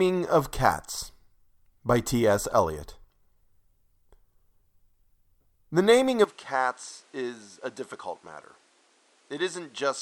of Cats by T.S. Eliot. The naming of cats is a difficult matter. It isn't just